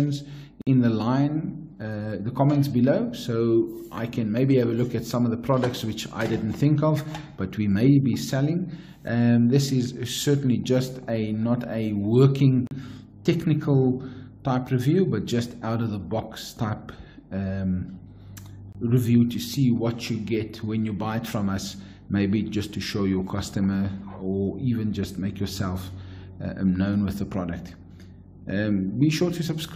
in the line uh, the comments below so I can maybe have a look at some of the products which I didn't think of but we may be selling um, this is certainly just a not a working technical type review but just out of the box type um, review to see what you get when you buy it from us maybe just to show your customer or even just make yourself uh, known with the product um, be sure to